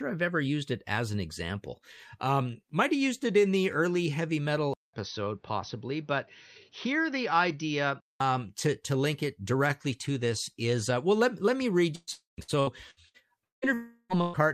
I've ever used it as an example. Um, might have used it in the early heavy metal episode, possibly, but here the idea um, to to link it directly to this is uh, well. Let let me read you something. So. I interviewed McCartney